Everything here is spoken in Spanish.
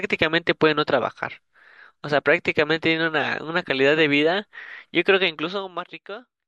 prácticamente puede no trabajar. O sea, prácticamente tiene una, una calidad de vida, yo creo que incluso más rica